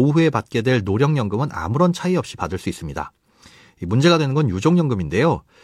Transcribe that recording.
노후에 받게 될 노령연금은 아무런 차이 없이 받을 수 있습니다. 문제가 되는 건 유족연금인데요.